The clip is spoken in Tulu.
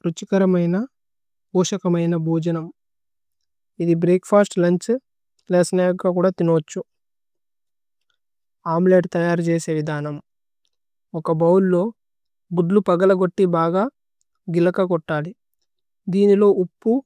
രുഛികരമയ്ന പോസ്യകമയ്ന ബോജനമ് ഇഥി। ബ്രേഅക്ഫസ്ത് ലുന്ഛ് ലേ സ്നച്ക് ക കുദ തിനോഛു അമുലേത് തയ്യര് ജേസേ വിദനമ് ഓക്ക ബോഉല് ലോ ഗുദ്ലു പഗലഗോത്തി ബഗ ഗിലക കോത്തലി ദിനി ലോ ഉപ്പു